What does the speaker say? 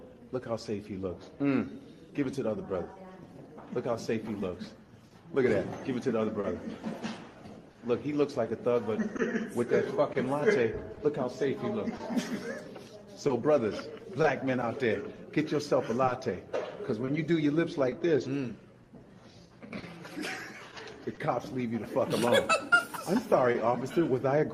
Look how safe he looks. Mm. Give it to the other brother. Look how safe he looks. Look at that. Give it to the other brother. Look, he looks like a thug, but with that fucking latte, look how safe he looks. So, brothers, black men out there, get yourself a latte. Because when you do your lips like this, mm the cops leave you the fuck alone. I'm sorry, officer. Was I